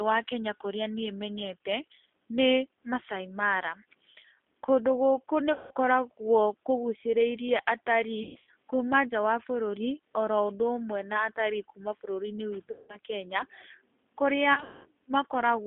wa Kenya kũrĩa niĩ menyete nĩ Maasai Mara. Kũndũ gũkũ nĩ gũkoragwo kũgucĩrĩirie watalii kuuma nja wa bũrũri, oro ũndũ ũmwe na watalii kuuma bũrũri-inĩ witũ Kenya, kũrĩa makoragwo